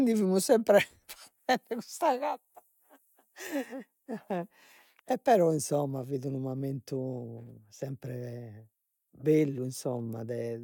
quindi fimus sempre custa cappa e però insomma fit unu mamentu sempre bellu insomma de